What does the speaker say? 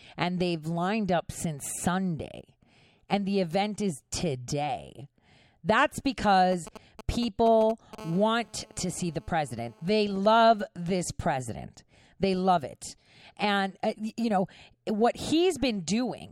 and they've lined up since Sunday, and the event is today. That's because people want to see the president. They love this president. They love it. And, uh, you know, what he's been doing,